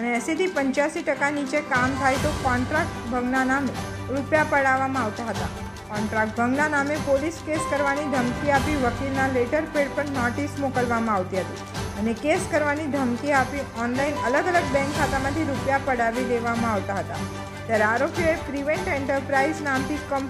અને એંસીથી પંચ્યાસી ટકા નીચે કામ થાય તો કોન્ટ્રાક્ટ ભંગના નામે રૂપિયા પડાવવામાં આવતા હતા કોન્ટ્રાક્ટ ભંગના નામે પોલીસ કેસ કરવાની ધમકી આપી વકીલના લેટર પેડ પર નોટિસ મોકલવામાં આવતી હતી અને કેસ કરવાની ધમકી આપી ઓનલાઈન અલગ અલગ બેંક ખાતામાંથી રૂપિયા પડાવી દેવામાં આવતા હતા ત્યારે આરોપીઓએ પ્રિવેન્ટ એન્ટરપ્રાઇઝ નામથી